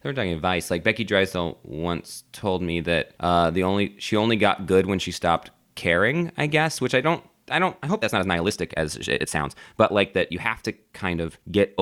they were talking advice, like Becky Drysdale once told me that uh, the only she only got good when she stopped caring, I guess, which I don't I don't I hope that's not as nihilistic as it sounds, but like that you have to kind of get